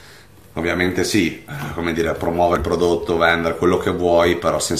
ovviamente sì, eh, come dire, promuovere il prodotto, vendere quello che vuoi, però